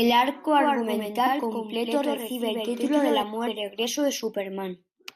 El arco argumental completo recibe el título de La Muerte y Regreso de Superman.